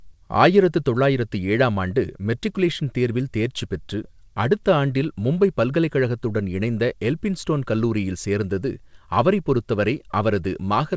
ஆயிரத்து தொள்ளாயிரத்து ஏழாம் ஆண்டு மெட்ரிகுலேசன் தேர்வில் தேர்ச்சி பெற்று, அடுத்த ஆண்டில் மும்பை பல்கலைக்கழகத்துடன் இணைந்த எல்பின்ஸ்டோன் கல்லூரியில் சேர்ந்தது அவரைப் பொறுத்தவரை அவரது மாஹர்